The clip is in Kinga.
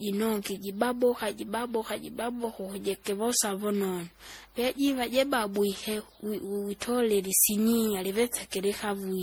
jinongi jibabuka jibabuka jibabuka ukujikivosa vunonu. Ve jiva jibabwike, wi- wi- witola ilisinia liveseke likavyihe.